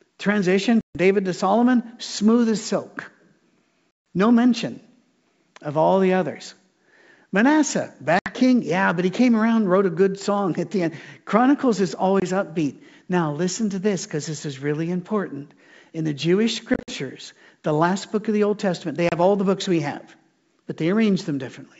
Transition David to Solomon, smooth as silk. No mention of all the others. Manasseh, bad king, yeah, but he came around, wrote a good song at the end. Chronicles is always upbeat. Now, listen to this because this is really important. In the Jewish scriptures, the last book of the Old Testament, they have all the books we have, but they arrange them differently.